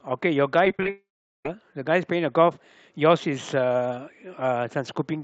okay your guy playing ah the guys playing the golf yours is uh uh this one scooping